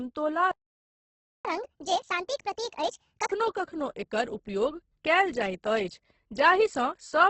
समतोला रङ्ग, जे शान्तिक प्रतीक अछि, कखनो कखनो एकर उपयोग कयल जाइत अछि जाहिसँ सब